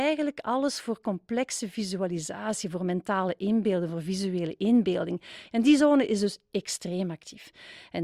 eigenlijk alles voor complexe visualisatie, voor mentale inbeelden, voor visuele inbeelding. En die zone is dus extreem actief. En